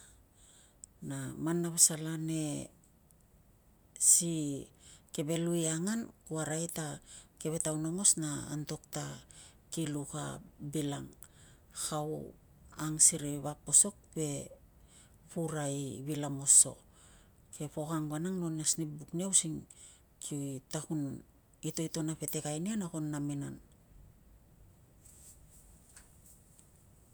Na man na pasal ane si keve lu i angan ku arai ta keve taun aungos na antok ta ki luk a bil ang kau ang siri vap posok ve pura i vil amoso, ke pok ang vanang no nas ni buk nia using kita kun itoiton a petekai nia na ko naminan.